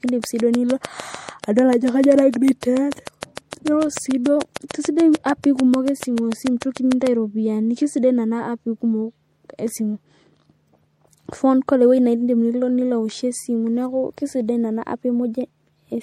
nilo adol ajo kanyio nagira ai trend kesidai api esimu amu entoki nintau iropiyiani kesidan nona api kumol esimu phone call ewoi nindim nilo aoshie